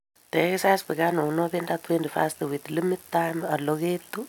The exercise began on November twenty-first with limited time allocated to